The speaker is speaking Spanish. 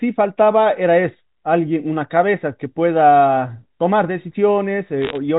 sí faltaba era eso, alguien, una cabeza que pueda tomar decisiones eh, y